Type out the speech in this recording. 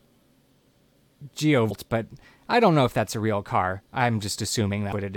Volt, but I don't know if that's a real car. I'm just assuming that's what it